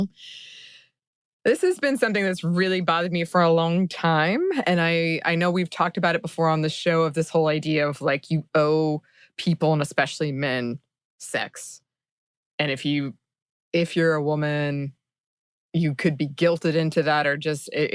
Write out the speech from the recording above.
this has been something that's really bothered me for a long time and I I know we've talked about it before on the show of this whole idea of like you owe people and especially men sex. And if you if you're a woman you could be guilted into that or just it,